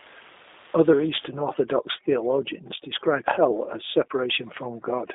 Other Eastern Orthodox theologians describe hell as separation from God.